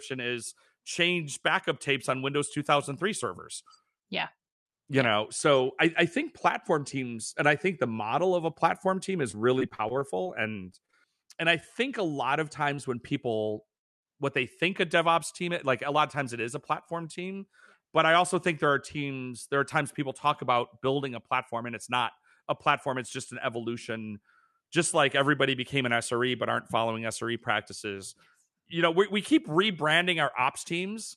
is change backup tapes on Windows 2003 servers. Yeah you know so I, I think platform teams and i think the model of a platform team is really powerful and and i think a lot of times when people what they think a devops team like a lot of times it is a platform team but i also think there are teams there are times people talk about building a platform and it's not a platform it's just an evolution just like everybody became an sre but aren't following sre practices you know we, we keep rebranding our ops teams